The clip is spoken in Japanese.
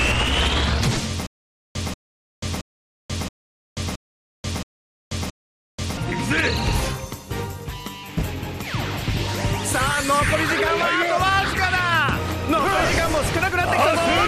あ残り時間はあとわずかだ残り時間も少なくなってきたぞ